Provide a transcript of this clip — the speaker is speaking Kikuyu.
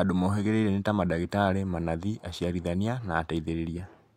Andũ mohĩgĩrĩire nĩ ta madagĩtarĩ, manathi, aciarithania, na ateithĩrĩria